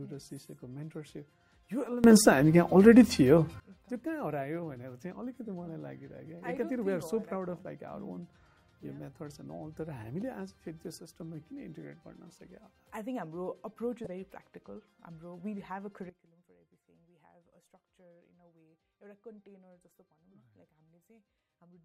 र शिष्यको मेन्टरसिप यो एलिमेन्ट्स चाहिँ हामी कहाँ अलरेडी थियो त्यो कहाँ हरायो भनेर चाहिँ अलिकति मलाई लागिरहेको क्या एकातिर we are so proud of like our own यो मेथड्स एन्ड अल तर हामीले आज फेरि त्यो सिस्टममा किन इन्टिग्रेट गर्न सक्यो आई थिङ्क हाम्रो अप्रोच भेरी प्र्याक्टिकल हाम्रो we have a curriculum for everything we have a structure in a way एउटा कन्टेनर जस्तो भनौँ न लाइक हामीले चाहिँ हाम्रो